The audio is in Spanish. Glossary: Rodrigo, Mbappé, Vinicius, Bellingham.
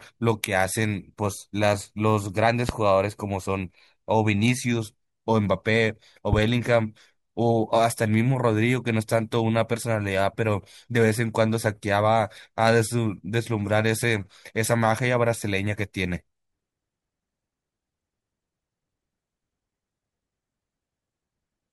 lo que hacen pues las los grandes jugadores como son o Vinicius o Mbappé o Bellingham o hasta el mismo Rodrigo que no es tanto una personalidad, pero de vez en cuando saqueaba a desu- deslumbrar ese esa magia brasileña que tiene.